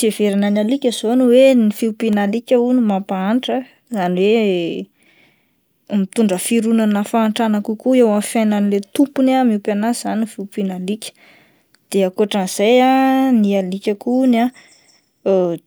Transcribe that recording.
hieverana ny alika zao ny hoe ny fiompiana alika hono mampahantra, izany hoe mitondra fironana fahantrana kokoa eo amin'ny fiainan'le tompony izany ah ny fiompiana alika de akoatran'izay ah ny alika koa hono ah